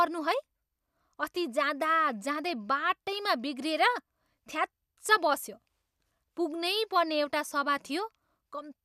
है। अस्ति जाँदाजाँदै बाटैमा बिग्रिएर थ्याच्च बस्यो। पुग्नैपर्ने एउटा सभा थियो, कम्ती